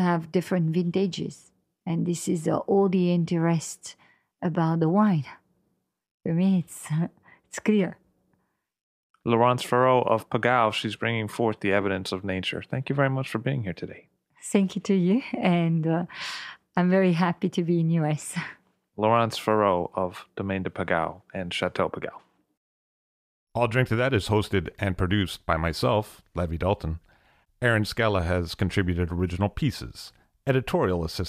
have different vintages. And this is uh, all the interest about the wine. For me, it's, it's clear. Laurence Feraud of Pegau. She's bringing forth the evidence of nature. Thank you very much for being here today. Thank you to you. And uh, I'm very happy to be in US. Laurence Feraud of Domaine de Pegau and Chateau Pegau. I'll Drink to That is hosted and produced by myself, Levi Dalton. Erin Scala has contributed original pieces. Editorial assistance